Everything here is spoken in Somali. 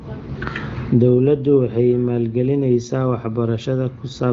Dawladdu waxay maalgelinaysaa waxbarashada ku